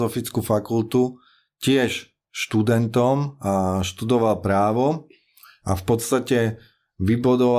filozofickú fakultu, tiež študentom a študoval právo a v podstate vybodoval